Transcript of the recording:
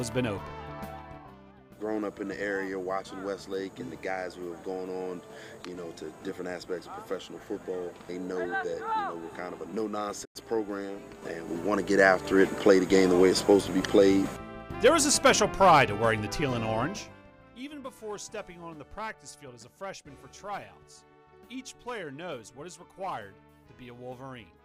has been open. Growing up in the area, watching Westlake and the guys who have gone on, you know, to different aspects of professional football, they know that, you know, we're kind of a no-nonsense program and we want to get after it and play the game the way it's supposed to be played. There is a special pride to wearing the teal and orange, even before stepping on the practice field as a freshman for tryouts. Each player knows what is required to be a Wolverine.